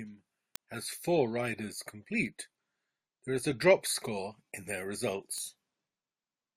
team has four riders complete, there is a drop-score in their results.